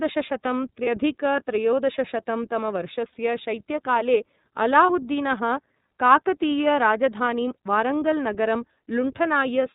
त्रयोदशशतं त्र्यधिक त्रयोदशशतं तमवर्षस्य शैत्यकाले, अलावुद्दीनः काकतीय राजधानीं वारङ्गल् नगरं लुण्ठनाय